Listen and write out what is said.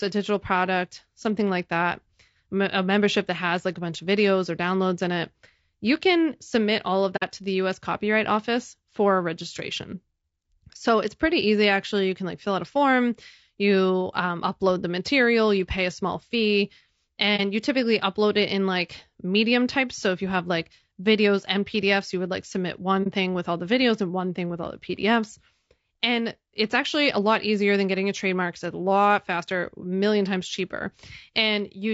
a digital product, something like that, a membership that has like a bunch of videos or downloads in it, you can submit all of that to the US Copyright Office for registration. So it's pretty easy actually. You can like fill out a form, you um, upload the material, you pay a small fee, and you typically upload it in like medium types. So if you have like videos and PDFs, you would like submit one thing with all the videos and one thing with all the PDFs. And it's actually a lot easier than getting a trademark. It's a lot faster, million times cheaper. And you